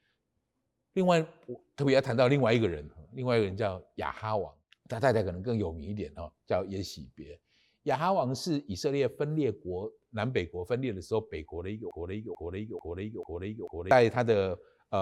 另外，我特别要谈到另外一个人，另外一个人叫亚哈王，他太太可能更有名一点哦，叫耶喜别。亚哈王是以色列分裂国南北国分裂的时候，北国的一个在他的呃